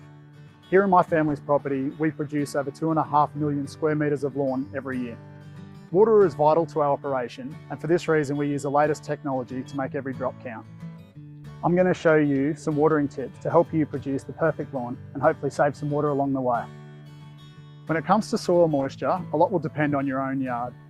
Here in my family's property, we produce over two and a half million square metres of lawn every year. Water is vital to our operation and for this reason we use the latest technology to make every drop count. I'm going to show you some watering tips to help you produce the perfect lawn and hopefully save some water along the way. When it comes to soil moisture, a lot will depend on your own yard,